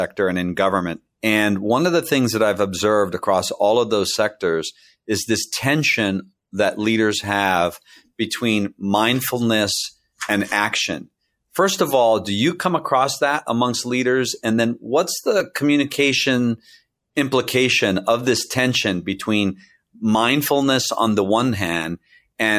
sector, and in government. And one of the things that I've observed across all of those sectors is this tension that leaders have between mindfulness and action first of all, do you come across that amongst leaders? And then what's the communication implication of this tension between mindfulness on the one hand